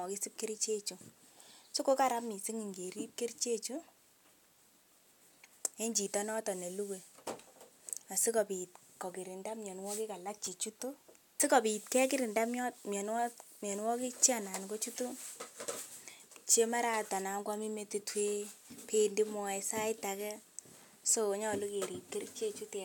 mogisib kericheju. So kararan mising ingerib kericheju en chito noto nelugui asikobit kokirinda mianwogik alak che chutu. Sikobit kekirinda mianwogik che anan kochuto, che mara agot, anan koamin metit wee, bendi moet sait age, so nyolu kerib kerichejutet